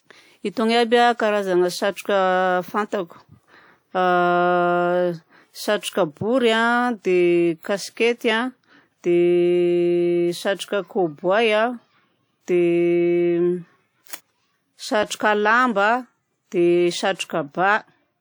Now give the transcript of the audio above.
Itony aby a karazagna satroka fantako: satroka bory a, dia kaskety a, dia satroka kôbôy a, dia satroka lamba dia satroka bà.